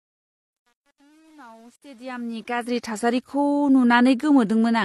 marathon हाबाफारिनि उनाव स्टेडियामनि गाज्रि थासारिखौ नुनानै गोमोदोंमोन